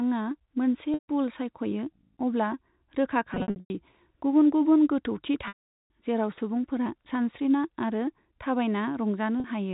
मोनसे पुल सायख'यो, अब्ला रोखा खालामदि गुबुन गुबुन गोथौथि जेराव सुबुंफोरा सानस्रिना आरो थाबायना रंजानो हायो।